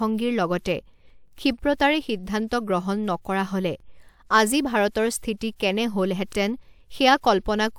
লগতে ক্ষিপ্ৰতাৰে সিদ্ধান্ত গ্ৰহণ নকৰা হ'লে আজি ভাৰতৰ স্থিতি কেনে হ'লহেতেন সেয়া কল্পনা